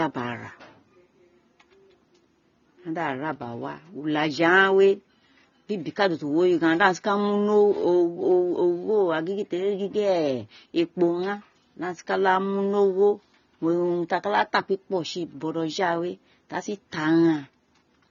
gba ra, mo ma da ráà gba wa, aja ghan wé bi ibikadu ti o wi origho ghan di aghan si ka ne ogho teri gingin ekpo ghan di a si ka da mu ni ogho urun ti aka ta kpikposi bojo ghawe di a si ta ghan,